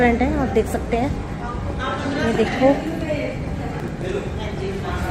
है आप देख सकते हैं ये देखो